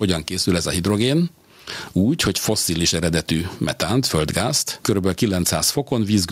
Hogyan készül ez a hidrogén? Úgy, hogy fosszilis eredetű metánt, földgázt, kb. 900 fokon vízgőz